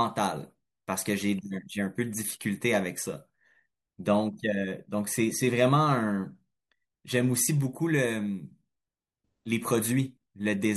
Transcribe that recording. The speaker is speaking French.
mentale parce que j'ai, j'ai un peu de difficulté avec ça. Donc, euh, donc c'est, c'est vraiment un... J'aime aussi beaucoup le, les produits, le